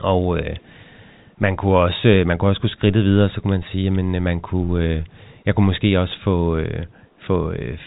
Og øh, man kunne også øh, man kunne også kunne skridtet videre, så kunne man sige, at øh, man kunne, øh, jeg kunne måske også få, øh, få øh,